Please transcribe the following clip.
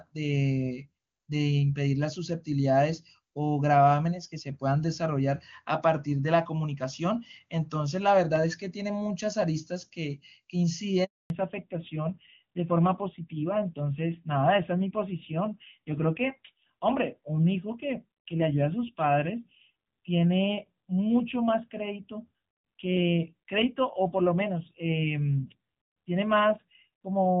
de, de impedir las susceptibilidades o gravámenes que se puedan desarrollar a partir de la comunicación. Entonces, la verdad es que tiene muchas aristas que, que inciden esa afectación de forma positiva. Entonces, nada, esa es mi posición. Yo creo que, hombre, un hijo que, que le ayuda a sus padres tiene mucho más crédito que crédito o por lo menos eh, tiene más